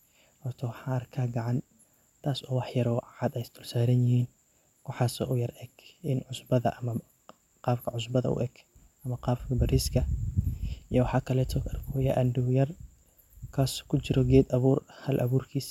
hrto waxan ark gacan taas oo wax yar oo cadcad dulsaranyixin, waxas o uyar eg cusbada camal, muqaalka bariska, iyo waxa kalete an kuarkaya andowyal, kas kujiri geed awur ah, hal aburkisa